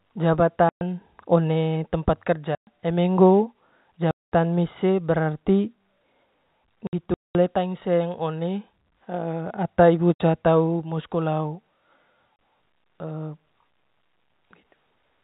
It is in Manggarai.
jabatan one tempat kerja eme ngoo jabata mese brarti ngitu kole taing seng one ata iwo ca tau mo skola hoo.